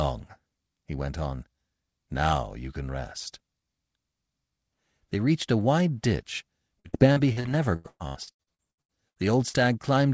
along, he went on. Now you can rest. They reached a wide ditch, which Bambi had never crossed. The old stag climbed